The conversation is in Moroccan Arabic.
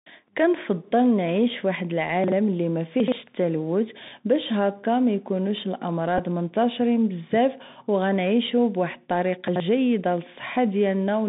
كنفضل نعيش فواحد العالم مافيهش التلوت باش هكا ما يكونوش الامراض منتشرين بزاف و غنعيشو بواحد الطريقة جيدة للصحة ديالنا و